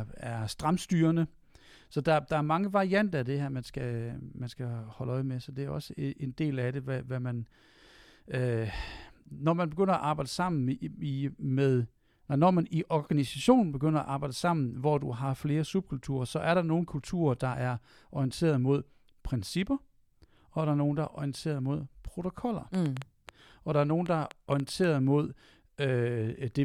er stramstyrende. Så der, der er mange varianter af det her, man skal, man skal holde øje med, så det er også en del af det, hvad, hvad man... Øh, når man begynder at arbejde sammen i, i, med men når man i organisationen begynder at arbejde sammen, hvor du har flere subkulturer, så er der nogle kulturer, der er orienteret mod principper, og der er nogen, der er orienteret mod protokoller. Mm. Og der er nogen, der er orienteret mod øh, det,